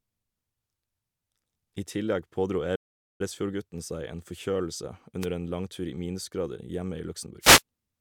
I tillegg pådro Eresfjord-gutten seg en forkjølelse under en langtur i minusgrader hjemme i Luxembourg.